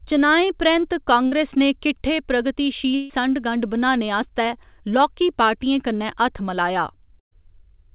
चुनाएं परैंत, कांग्रेस ने किट्ठे प्रगतिशील संढ गंढ बनाने आस्तै लौह्‌‌‌की पार्टियें कन्नै हत्थ मलाया।